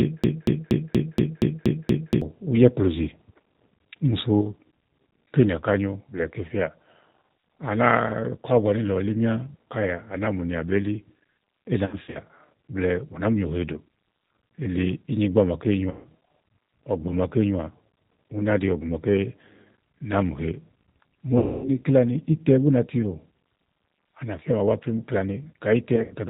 ùú jɔ ìklòzì úni sú èé nià ká nyó blɛ̀ɛ ké fɛà à nàáa kɔ ábua níìlɔ wulé míá káèé à nàáa mù ni àbélí é nàáá mìfɛà blɛ̀ɛ ù nàáá ni nyòo uhe ɖòò. èli ínyigbá naàké nyòoà, ɔ̀gbè màaké nyoà ú ná ɖi ùŋò màaké nàáa mì heè mòole ni keleàni ítɛ ú nàa tiɖò à nà fía màaɖu búá plémú keleàni kayi ítɛ gaàgla